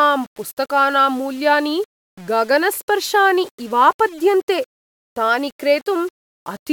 पुस्तकानां मूल्यानि गगनस्पर्शीनि इवापद्यन्ते। तानि क्रेतुम्